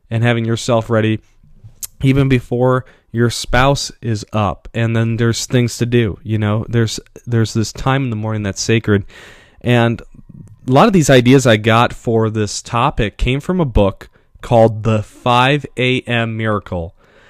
and having yourself ready even before your spouse is up and then there's things to do you know there's there's this time in the morning that's sacred and a lot of these ideas i got for this topic came from a book called the 5 a.m miracle